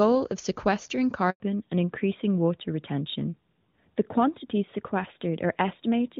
goal of sequestering carbon and increasing water retention. The quantities sequestered are estimated